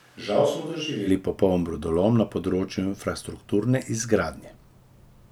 Žal smo doživeli popoln brodolom na področju infrastrukturne izgradnje.